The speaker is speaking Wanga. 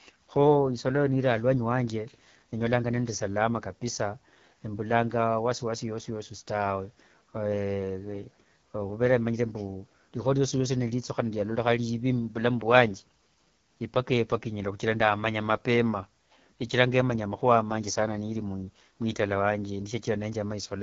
ho isolo eyo niiri alwanyi wange enyolanga nindi salama kabisa embulanga wasiwasi yosiyosi tawe, huvera emanyire mbu rihua riosiriosi rietsuhana rialoloha riivi muvulamu vwanje, ipaka eyo mpaka inyala huchira ndaamanya mapema, ichiranga emanya mahua manji saana niiri omuitala wanje, nesichira nenjama isolo